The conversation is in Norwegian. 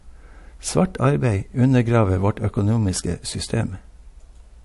Svart arbeid undergraver vårt økonomiske system.